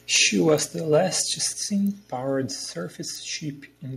She was the last steam powered surface ship in the